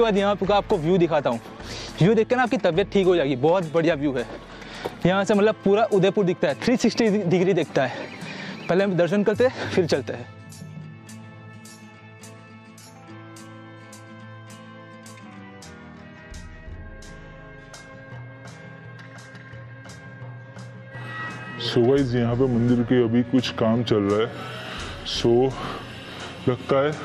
बाद यहाँ पर आपको व्यू दिखाता हूँ व्यू देख के ना आपकी तबीयत ठीक हो जाएगी बहुत बढ़िया व्यू है यहाँ से मतलब पूरा उदयपुर दिखता है 360 डिग्री दिखता है पहले हम दर्शन करते हैं फिर चलते हैं सो गाइज यहाँ पे मंदिर के अभी कुछ काम चल रहा है सो so, लगता है